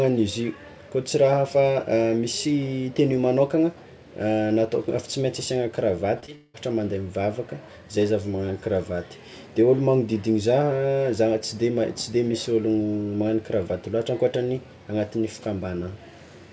magnagno izy io koa tsy raha fa misy tenue magnokagna natao efa tsy maintsy asiagna kravaty ôhatra mande mivavaka, zay zah vao magnagno kravaty, de ôlogno magnodidigny zah, zah tsy de ma- tsy de misy ologno magnagno kravaty loatra ankoatran'ny agnatin'ny fikambanana.